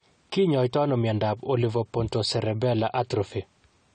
Kinyoito ano miondap olivopontocerebellar atrophy.